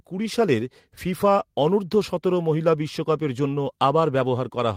কুড়ি সালের ফিফা অনূর্ধ্ব সতেরো মহিলা বিশ্বকাপের জন্য আবার ব্যবহার করা